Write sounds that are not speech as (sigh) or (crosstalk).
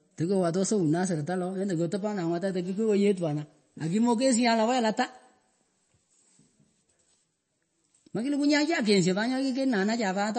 tehkiyowah tosauh nasartah loh enda kyotopanah ngwuny atan kita tahyetwan aah ahkimokengshah lehwal atah mekilukuh nyeh achah kenyshan pat nyoh kikinanachah pat (unintelligible)